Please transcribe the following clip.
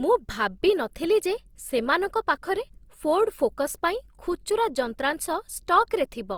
ମୁଁ ଭାବି ନଥିଲି ଯେ ସେମାନଙ୍କ ପାଖରେ ଫୋର୍ଡ ଫୋକସ୍ ପାଇଁ ଖୁଚୁରା ଯନ୍ତ୍ରାଂଶ ଷ୍ଟକ୍‌ରେ ଥିବ,